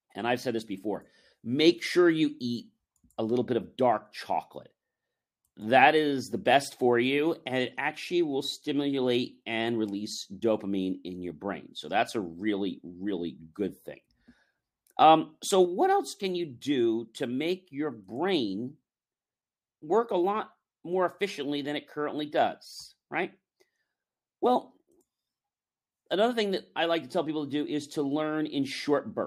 And I've said this before make sure you eat a little bit of dark chocolate that is the best for you. And it actually will stimulate and release dopamine in your brain. So that's a really, really good thing. Um, so, what else can you do to make your brain work a lot more efficiently than it currently does? Right. Well, another thing that I like to tell people to do is to learn in short